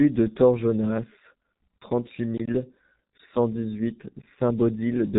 de Torjonas, trente-huit mille cent dix-huit Saint-Baudille-de-la-Tour